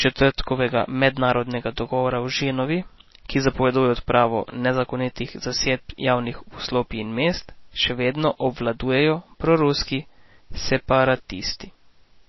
četrtkovega mednarodnega dogovora v Ženevi, ki zapoveduje odpravo nezakonitih zasedb javnih poslopij in mest, še vedno obvladujejo proruski separatisti.